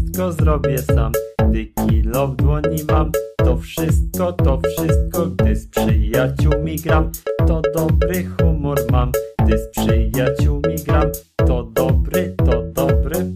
zrobię sam Gdy kilo w dłoni mam, to wszystko, to wszystko Gdy z przyjaciółmi gram, to dobry humor mam Gdy z przyjaciółmi gram,